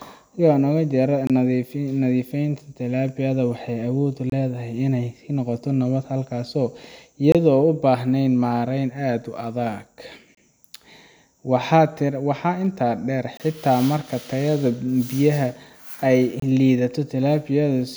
biyo aan had iyo jeer nadiif ahayn, tilapia waxay awood u leedahay inay ku noolaato halkaas iyadoo aan u baahnayn maarayn aad u adag. Waxaa intaa dheer, xitaa marka tayada biyaha ay yara liidato, tilapia way